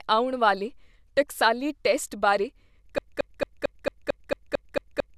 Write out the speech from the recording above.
ਆਉਣ ਵਾਲੇ ਟਕਸਾਲੀ ਟੈਸਟ ਬਾਰੇ